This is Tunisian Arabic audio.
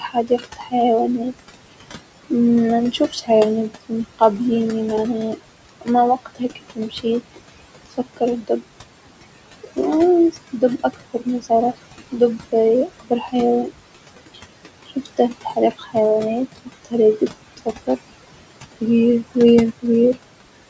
حديقة الحيوانات، مانشوفش حيواتات مقابليني معناه، ما وقتها كيف مشيت تفكر دب، الدب أكبر من الزرافه، الدب هي أكبر حيوان شفته في حديقة حيوانات وقتها راقد تفكر كبير كبير كبير